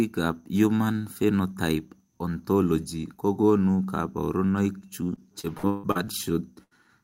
Human Phenotype Ontology kokonu koborunoikchu chebo Birdshot